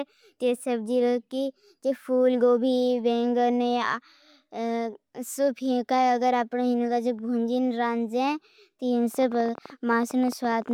जो सब्जियारो की फूल गोबी बेंगर ने सुप हेकाई। अगर आपका हीनुका जो भूँजीन रांजें। थीन और सब मासन स्वाध